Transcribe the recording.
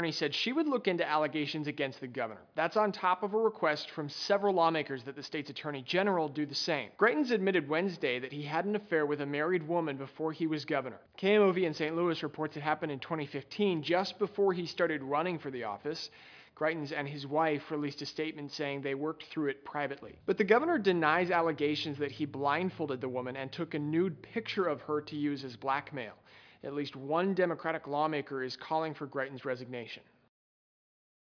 said she would look into allegations against the governor. That's on top of a request from several lawmakers that the state's Attorney General do the same. Greitens admitted Wednesday that he had an affair with a married woman before he was governor. KMOV in St. Louis reports it happened in 2015, just before he started running for the office. Greitens and his wife released a statement saying they worked through it privately. But the governor denies allegations allegations that he blindfolded the woman and took a nude picture of her to use as blackmail. At least one Democratic lawmaker is calling for Greitens' resignation.